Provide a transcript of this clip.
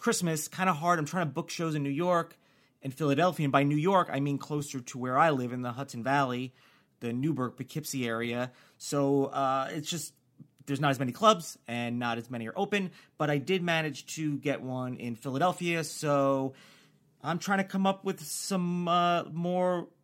Christmas. Kind of hard. I'm trying to book shows in New York and Philadelphia. And by New York, I mean closer to where I live in the Hudson Valley, the Newburgh, Poughkeepsie area. So uh, it's just there's not as many clubs and not as many are open, but I did manage to get one in Philadelphia. So I'm trying to come up with some uh, more